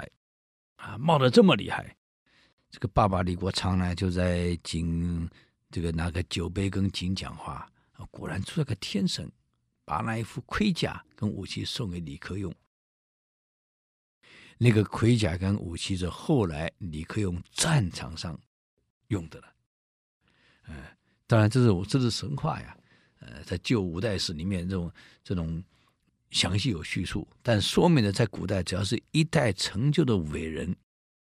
来啊，冒的这么厉害。这个爸爸李国昌呢，就在井这个拿个酒杯跟井讲话。果然出了个天神，把那一副盔甲跟武器送给李克用。那个盔甲跟武器，是后来李克用战场上用的了。嗯。当然，这是我这是神话呀，呃，在《旧五代史》里面这种这种详细有叙述，但说明的在古代，只要是一代成就的伟人，